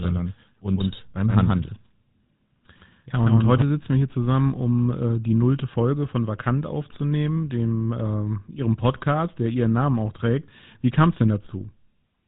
und beim Handel. Ja, und heute sitzen wir hier zusammen, um äh, die nullte Folge von Vakant aufzunehmen, dem äh, Ihrem Podcast, der Ihren Namen auch trägt. Wie kam es denn dazu?